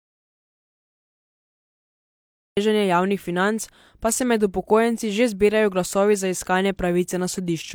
uravnoteženje javnih financ, pa se med upokojenci že zbirajo glasovi za iskanje pravice na sodišču.